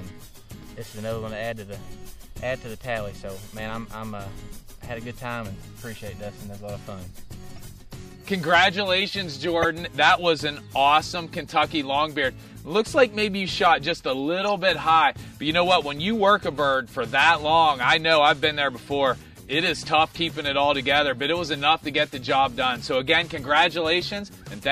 and this is another one to add to the add to the tally. So, man, I'm I'm uh, had a good time and appreciate Dustin. That's a lot of fun. Congratulations, Jordan. That was an awesome Kentucky longbeard. Looks like maybe you shot just a little bit high, but you know what? When you work a bird for that long, I know I've been there before. It is tough keeping it all together, but it was enough to get the job done. So again, congratulations and